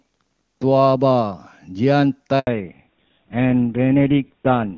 Tua Ba Jean Tay and Benedict Tan